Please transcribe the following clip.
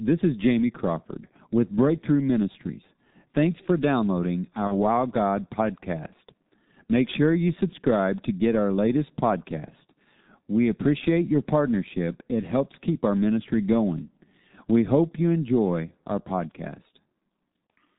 this is Jamie Crawford with Breakthrough Ministries. Thanks for downloading our Wow God podcast. Make sure you subscribe to get our latest podcast. We appreciate your partnership, it helps keep our ministry going. We hope you enjoy our podcast.